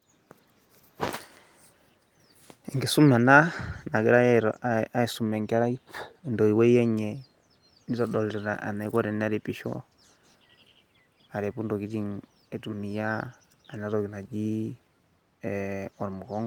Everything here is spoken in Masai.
Enkisuma ena nagirai aisum enkerai entoiwoi enye nitodolita enaiko teneripisho aripu ntokitin aitumia ena toki naji ormukonko,